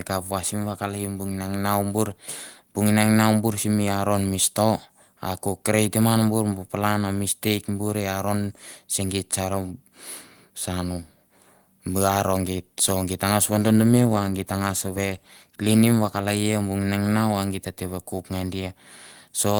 kap wasim vakalaia bu nginanginau bur, bu nginanginau bur simi aron bur store a ko creatim ngan bur bu palan mistake bur i aron se geit sar saun bu aro geit. So git tangas vodondome va geit tangas ve cleanim vakalaia bu nginanginau va git tete ve kuk nge dia. So